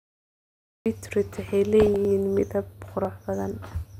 Beetroot waxay leeyihiin midab qurux badan.